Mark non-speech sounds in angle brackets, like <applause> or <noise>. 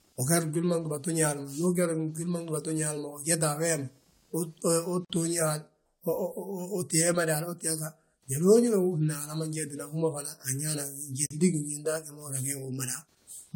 uger gwili ma gdúba tu Ñaali ma. Ndu uger gwili gdúba tu Ñaali ma, ujeta a wee ma, utooñi hal, <hesitation> uu tti yeemada hal, uu tti hal, njaloo njali húrni Haala ma njetedna, húma fana anñaana gijeti gingíta gee gi umada